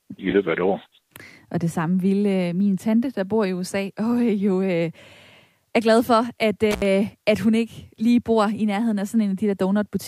i løbet af et år. Og det samme ville øh, min tante, der bor i USA, og øh, jo øh, er glad for, at, øh, at hun ikke lige bor i nærheden af sådan en af de der donutbutikker.